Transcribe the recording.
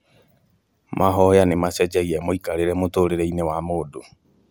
Mahoya nĩ macenjagia mũikarĩre mũtũrĩre-inĩ wa mũndũ